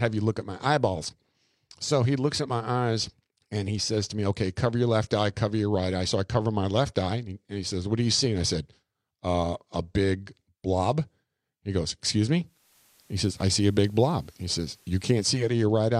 have you look at my eyeballs? So he looks at my eyes and he says to me, okay, cover your left eye, cover your right eye. So I cover my left eye and he, and he says, what are you seeing? I said, uh, a big blob. He goes, excuse me. He says, I see a big blob. He says, you can't see out of your right